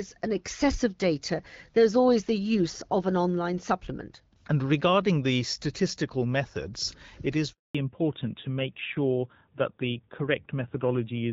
is an excess of data, there's always the use of an online supplement. And regarding the statistical methods, it is important to make sure that the correct methodology